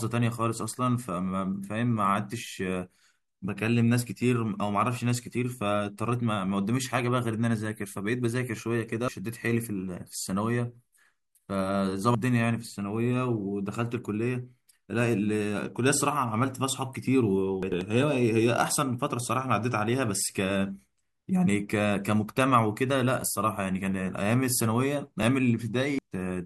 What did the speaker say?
تانية خالص أصلا فما فاهم ما عدتش آه، بكلم ناس كتير أو ما أعرفش ناس كتير فاضطريت ما ما قداميش حاجة بقى غير إن أنا أذاكر فبقيت بذاكر شوية كده وشديت حيلي في ال- في الثانوية فظبطت الدنيا يعني في الثانوية ودخلت الكلية لا ال- الكلية الصراحة عملت فيها صحاب كتير و- هي هي أحسن فترة الصراحة أنا عديت عليها بس ك يعني ك كمجتمع وكده لا الصراحة يعني كان الأيام الثانوية الأيام الابتدائي الدنيا